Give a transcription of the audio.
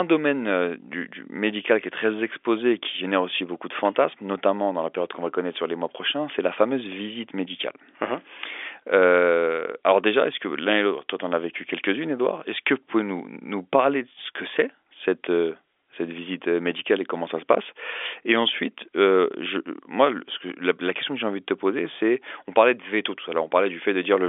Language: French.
domaine euh, du, médical qui est très exposé et qui génère aussi beaucoup de fantasmes, notamment dans la période qu'on va connaître sur les mois prochains, c'est la fameuse visite médicale. Uh-huh. Euh, alors déjà, est-ce que l'un et l'autre, toi, tu en as vécu quelques-unes, Edouard, est-ce que vous pouvez nous, nous parler de ce que c'est, cette... Euh, cette visite médicale et comment ça se passe. Et ensuite, moi, la, question que j'ai envie de te poser, c'est, on parlait de veto tout à l'heure, on parlait du fait de dire le